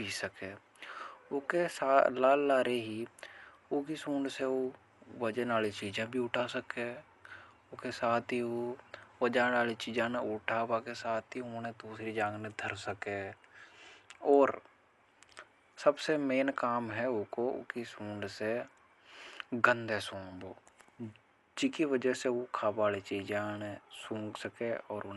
पी सके उनके साथ लाललारे ही उनक। सूंड से ऊ वजन आली चीजों भी उठा सके उसके साथ ही ऊ वजाना आली चीजा ने उताबा के साथ ही उने दूसरी जांगीं धर सके और। सबसे मेन काम है ओ यूकी सूंड से को गंधे सांगबो जी की वजह से वह खाबाले चीजाएं ने सूख सके और